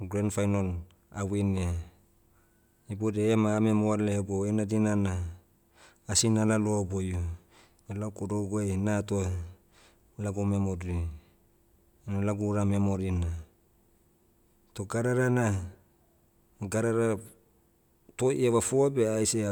grand final, awinia. Ibodia ema ame moale hebou eina dina na, asi nalaloa boio. Na lau kudouguai natoa, lagu memory. Unu lagu ura memory na. Toh gadara na, gadara, toi ieva foa beh aise ah